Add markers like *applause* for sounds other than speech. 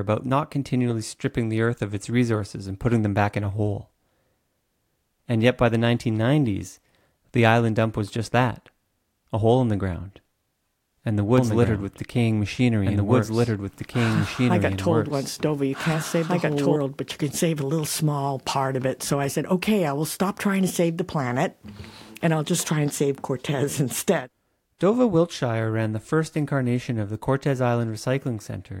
about not continually stripping the earth of its resources and putting them back in a hole. And yet, by the 1990s, the island dump was just that a hole in the ground, and the woods littered with decaying machinery and worse. *sighs* I got told once, Dova, you can't save the whole world, but you can save a little small part of it. So I said, okay, I will stop trying to save the planet, and I'll just try and save Cortes *laughs* instead. Dova, Wiltshire ran the first incarnation of the Cortes Island Recycling Center